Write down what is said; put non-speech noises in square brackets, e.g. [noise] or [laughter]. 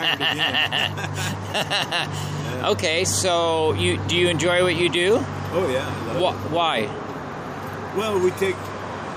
tired again. yeah. [laughs] Okay, so you do you enjoy what you do? Oh yeah. Wh- why? Well, we take